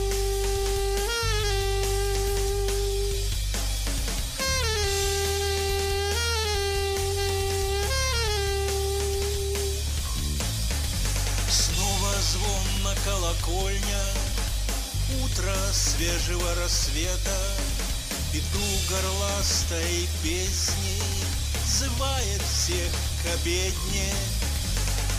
колокольня Утро свежего рассвета Иду горластой песни Зывает всех к обедне